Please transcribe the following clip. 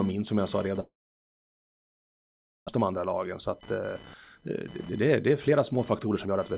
ekonomin som jag sa redan de andra lagen så att eh, det, är, det är flera små faktorer som gör att